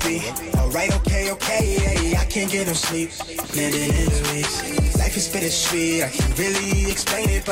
be alright, okay, okay, yeah. I can't get no sleep, landing in the weeks. Life is bittersweet, I can't really explain it,